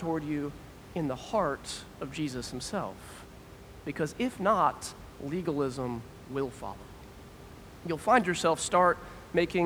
toward you in the heart of Jesus himself? Because if not, legalism will follow. You'll find yourself start making